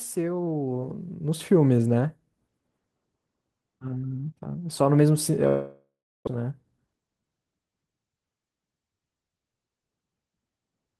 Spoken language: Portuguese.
apareceu nos filmes, né? Ah, tá. Só no mesmo ci- é, né?